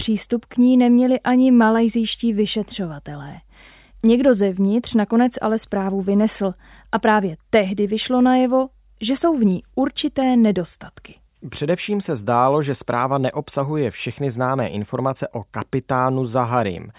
přístup k ní neměli ani malajzijští vyšetřovatelé. Někdo zevnitř nakonec ale zprávu vynesl a právě tehdy vyšlo najevo, že jsou v ní určité nedostatky. Především se zdálo, že zpráva neobsahuje všechny známé informace o kapitánu Zaharim.